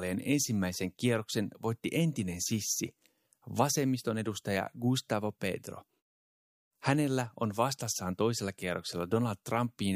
ensimmäisen kierroksen voitti entinen sissi, vasemmiston edustaja Gustavo Pedro. Hänellä on vastassaan toisella kierroksella Donald Trumpiin